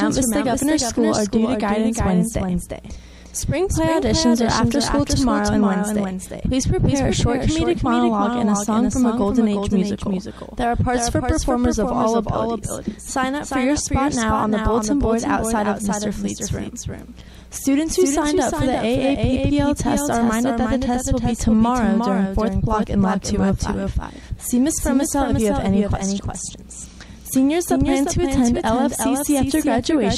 for Mount Vista Governor's School are due to guidance Wednesday. Spring play auditions are after school tomorrow and Wednesday. Please prepare a short comedic monologue and a song from a Golden Age musical. There are parts for performers of all abilities. Sign up for your spot now on the bulletin board outside of Mr. Fleet's room. Students who signed up for the AAPPL test are reminded that the test will be tomorrow during fourth block in Lab 205. See Ms. Firmacell if you have any questions. Seniors that plan to attend LFCC after